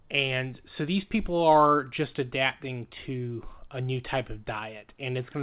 And so these people are just adapting to a new type of diet. And it's going